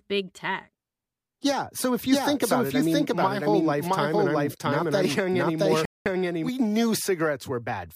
big tech? Yeah, so if you think about it, I mean, my whole lifetime, and I'm not that young anymore, we knew cigarettes were bad